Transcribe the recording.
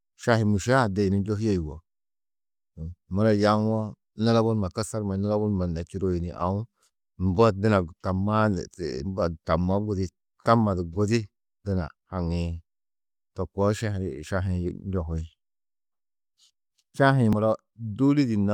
Šahi mûše-ã de yunu njohîe yugó muro yawo nulobu numa kusar numa nulobu numa gunna čurii, aũ mbo duna tamaá tamó gudi tamma gudi duna haŋiĩ to koo šahi-ĩ njohi. Šahi-ĩ muro dûli di